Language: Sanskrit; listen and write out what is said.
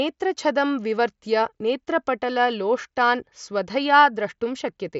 नेत्रछदं विवर्त्य नेत्रपटललोष्टान् स्वधया द्रष्टुं शक्यते।